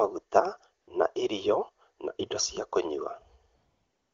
maguta na irio na indo cia kũnyua